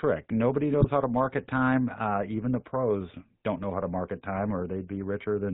trick. Nobody knows how to market time. Uh, even the pros don't know how to market time, or they'd be richer